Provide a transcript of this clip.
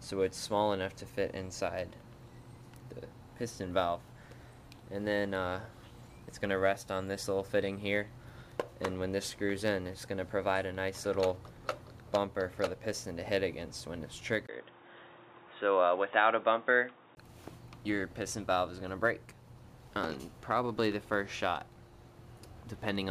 so it's small enough to fit inside the piston valve. And then uh, it's going to rest on this little fitting here. And when this screws in, it's going to provide a nice little bumper for the piston to hit against when it's triggered. So uh, without a bumper, your piston valve is going to break on probably the first shot, depending